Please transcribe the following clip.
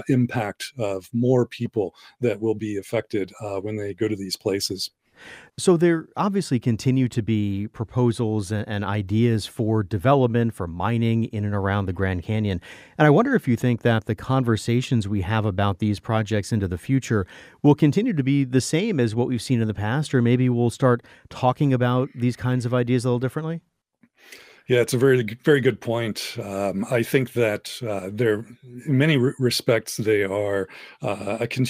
impact of more people that will be affected uh, when they go to these places. So there obviously continue to be proposals and ideas for development for mining in and around the Grand Canyon. And I wonder if you think that the conversations we have about these projects into the future will continue to be the same as what we've seen in the past or maybe we'll start talking about these kinds of ideas a little differently? Yeah, it's a very very good point. Um, I think that uh, there, in many re- respects, they are uh, a